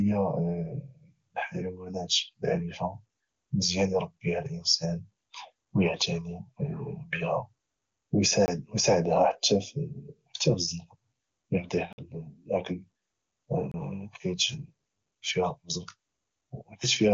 ليا الحيوانات الاليفة مزيان اربيها الانسان ويعتني بها ويساعدها حتو في الزنقة يعطيها الاكل حيت فيها